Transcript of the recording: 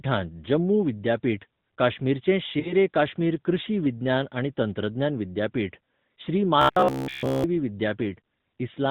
जम्मू विद्यापीठ, काश्मीरचें शेर ए काश्मीर कृशी विज्ञान आनी तंत्रज्ञान विद्यापीठ, श्री माता वैष्णो देवी विद्यापीठ, इस्लामिक